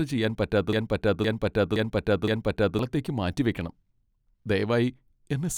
ചെയ്യാൻ പറ്റാത്തതിനാൽ നാളത്തേക്ക് മാറ്റിവയ്ക്കണം. ദയവായി എന്നെ